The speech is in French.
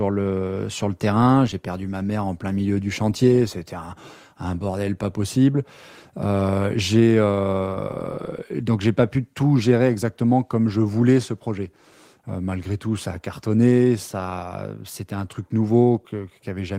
le, sur le terrain. J'ai perdu ma mère en plein milieu du chantier. C'était un, un bordel pas possible. Euh, j'ai, euh, donc j'ai pas pu tout gérer exactement comme je voulais ce projet euh, malgré tout, ça a cartonné, ça, c'était un truc nouveau que, qui avait jamais